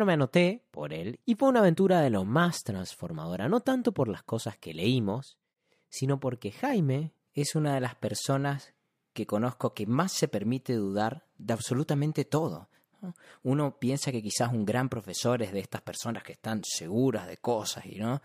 me anoté por él y fue una aventura de lo más transformadora, no tanto por las cosas que leímos, sino porque Jaime es una de las personas que conozco que más se permite dudar de absolutamente todo. Uno piensa que quizás un gran profesor es de estas personas que están seguras de cosas y no.